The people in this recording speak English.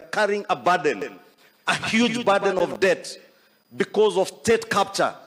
carrying a burden, a huge burden of debt because of state capture